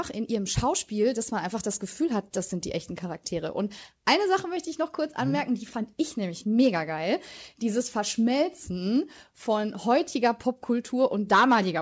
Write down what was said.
in ihrem Schauspiel, dass man einfach das Gefühl hat, das sind die echten Charaktere. Und eine Sache möchte ich noch kurz mhm. anmerken, die fand ich nämlich mega geil. Dieses Verschmelzen von heutiger Popkultur und damaliger